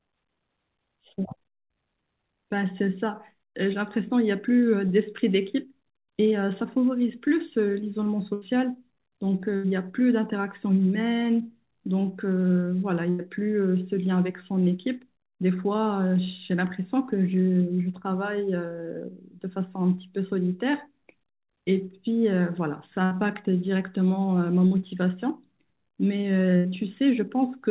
Bah, c'est ça. Euh, J'ai l'impression qu'il n'y a plus euh, d'esprit d'équipe et euh, ça favorise plus euh, l'isolement social. Donc, euh, il n'y a plus d'interaction humaine. Donc, euh, voilà, il n'y a plus euh, ce lien avec son équipe. Des fois, euh, j'ai l'impression que je, je travaille euh, de façon un petit peu solitaire. Et puis, euh, voilà, ça impacte directement euh, ma motivation. Mais euh, tu sais, je pense